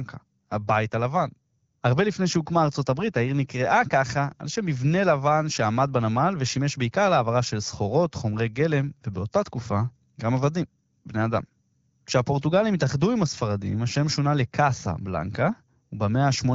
הבית הלבן. הרבה לפני שהוקמה ארצות הברית, העיר נקראה ככה על שם מבנה לבן שעמד בנמל ושימש בעיקר להעברה של סחורות, חומרי גלם, ובאותה תקופה, גם עבדים, בני אדם. כשהפורטוגלים התאחדו עם הספרדים, השם שונה לקאסה בלנקה, ובמאה